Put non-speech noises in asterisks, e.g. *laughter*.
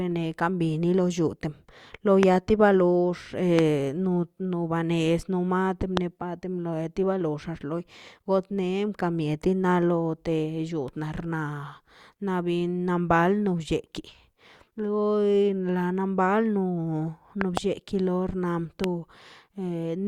rene kan bini lo llote lo yati balox eh no ba nez *unintelligible* en kamieti nalote nlla rna na bin na balo lleki loi na na mbano no blleki lor nabto